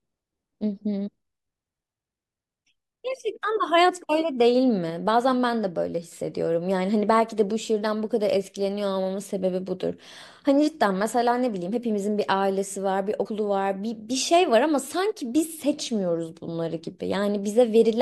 Hı hı. Gerçekten de hayat böyle değil mi? Bazen ben de böyle hissediyorum. Yani hani belki de bu şiirden bu kadar etkileniyor olmamın sebebi budur. Hani cidden mesela ne bileyim hepimizin bir ailesi var, bir okulu var, bir, bir şey var ama sanki biz seçmiyoruz bunları gibi. Yani bize verilen